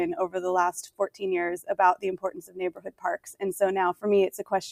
over the last 14 years about the importance of neighborhood parks. And so now for me, it's a question